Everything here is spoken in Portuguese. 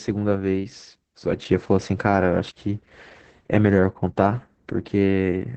segunda vez, sua tia falou assim, cara, eu acho que É melhor contar, porque